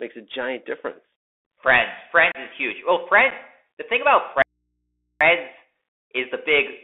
makes a giant difference. Friends, friends is huge. Well, friend, the thing about friends friends is the big